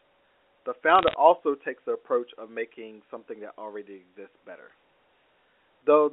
The founder also takes the approach of making something that already exists better. Though